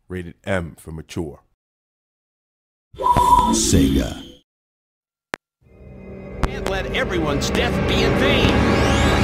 Rated M for mature. Sega. And let everyone's death be in vain.